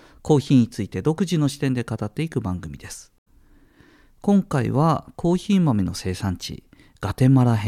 コーヒーについて独自の視点で語っていく番組です今回はコーヒー豆の生産地ガテマラ